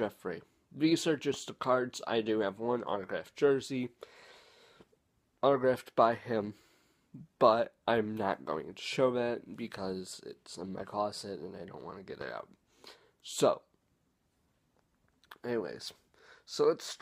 Jeffery. These are just the cards. I do have one autographed jersey, autographed by him, but I'm not going to show that because it's in my closet and I don't want to get it out. So, anyways, so let's